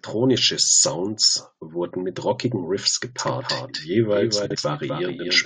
Elektronische Sounds wurden mit rockigen Riffs gepaart, jeweils mit variierenden